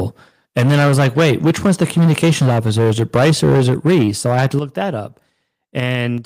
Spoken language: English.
And then I was like, wait, which one's the communications officer? Is it Bryce or is it Rhys? So I had to look that up. And,